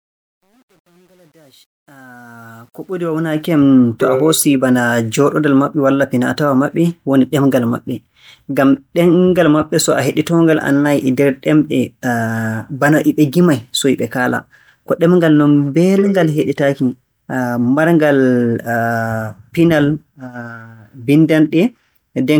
Yimɓe Banngaladas ko ɓuri waawanaaki yam to a hoosi bana jooɗodal maɓɓe e finaa-tawaa maɓɓe woni ɗemngal maɓɓe. Ngam ɗemngal maɓɓe so a heɗitoongal a nanay e nder ɗemɗe - bana no ɓe ngimay. Ɗemngal ngal mbelngal heɗitaaki marngal pinal, binndanɗe nden